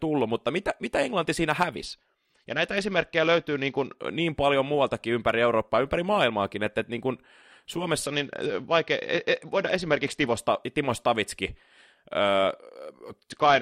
tullut, mutta mitä, mitä Englanti siinä hävisi? Ja näitä esimerkkejä löytyy niin, kuin, niin paljon muualtakin ympäri Eurooppaa, ympäri maailmaakin, että, että niin kuin Suomessa niin vaikea, e, e, voida esimerkiksi Tivosta, Timo Stavitski öö, Kainissa